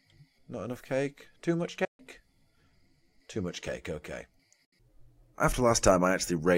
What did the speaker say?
Not enough cake? Too much cake? Too much cake, okay. After last time, I actually rage